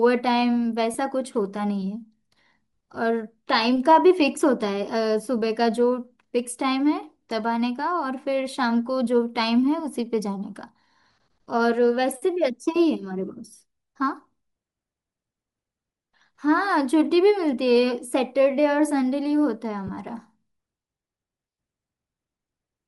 time वैसा कुछ होता नहीं है और टाइम का भी फिक्स होता है अ, सुबह का जो फिक्स टाइम है तब आने का और फिर शाम को जो टाइम है उसी पे जाने का और वैसे भी अच्छे ही है हमारे बॉस हाँ हाँ छुट्टी भी मिलती है सैटरडे और संडे लीव होता है हमारा